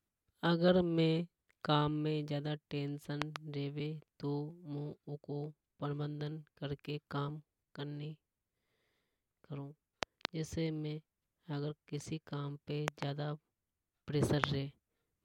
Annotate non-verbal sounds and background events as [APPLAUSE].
[HESITATION] अगर में काम में ज्यादा टेंशन रेवे तो मु ऊको प्रबंधन करके काम करू। जैसे मेरे किसी काम पर ज्यादा प्रेसर रे